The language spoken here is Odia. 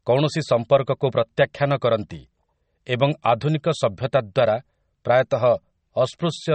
କୌଣସି ସମ୍ପର୍କକୁ ପ୍ରତ୍ୟାଖ୍ୟାନ କରନ୍ତି ଏବଂ ଆଧୁନିକ ସଭ୍ୟତା ଦ୍ୱାରା ପ୍ରାୟତଃ ଅସ୍ପୃଶ୍ୟ